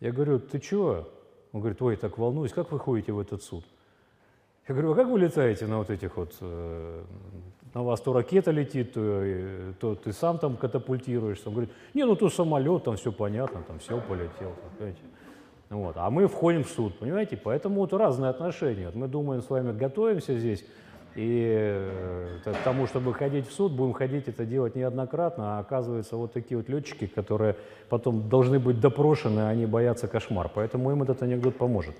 Я говорю, ты чего? Он говорит, ой, так волнуюсь, как вы ходите в этот суд? Я говорю, а как вы летаете на вот этих вот, э, на вас то ракета летит, то, э, то ты сам там катапультируешься. Он говорит, не, ну то самолет, там все понятно, там все полетел. Понимаете? Вот. А мы входим в суд, понимаете? Поэтому вот разные отношения. Вот мы думаем с вами, готовимся здесь, и э, к тому, чтобы ходить в суд, будем ходить это делать неоднократно, а оказывается, вот такие вот летчики, которые потом должны быть допрошены, они боятся кошмар. Поэтому им этот анекдот поможет.